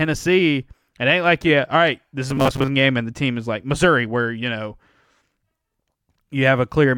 Tennessee? It ain't like yeah. All right, this is a must win game, and the team is like Missouri, where you know you have a clear